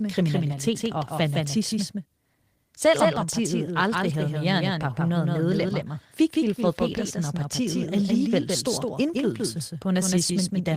kriminalitet og fanatisme. Selvom partiet aldrig havde mere end et par hundrede medlemmer, fik Vilfred Petersen og partiet alligevel stor indflydelse på nazismen i